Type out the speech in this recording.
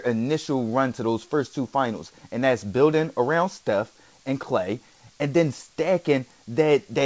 initial run to those first two finals. And that's building around Steph and Klay, and then stacking that that